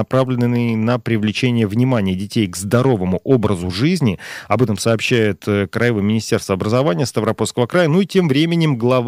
направленный на привлечение внимания детей к здоровому образу жизни жизни. Об этом сообщает э, Краевое министерство образования Ставропольского края. Ну и тем временем глава